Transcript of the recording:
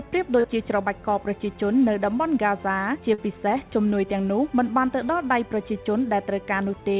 ប្រៀបដូចជាច្របាច់កប្រជាជននៅតំបន់ហ្គាហ្សា ជាពិសេសជំនួយទាំងនោះមិនបានទៅដល់ដៃប្រជាជនដែលត្រូវការនោះទេ